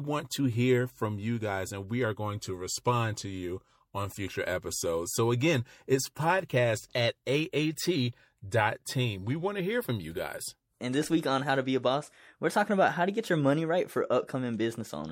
want to hear from you guys, and we are going to respond to you on future episodes. So, again, it's podcast at aat.team Dot team. We want to hear from you guys. And this week on How to Be a Boss, we're talking about how to get your money right for upcoming business owners.